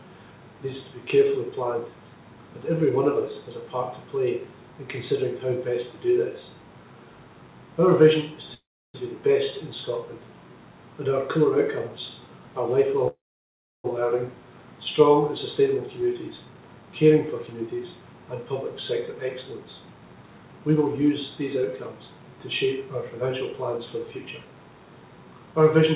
needs to be carefully planned, and every one of us has a part to play in considering how best to do this. Our vision is to be the best in Scotland, and our core outcomes are lifelong learning, strong and sustainable communities, caring for communities, and public sector excellence. We will use these outcomes to shape our financial plans for the future. Our vision